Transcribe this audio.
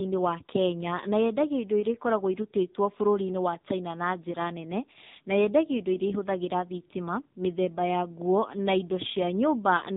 wa Kenya na yendagia indo iria ikoragwo irurĩtwo bũrũri-inĩ wa China na njĩra nene, na yendagio indo iria ihũthagĩra thitima, mĩthemba ya nguo, na indo cia nyũmba,